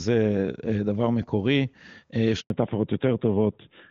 כזה אה, דבר מקורי, אה, יש מטאפורות יותר טובות.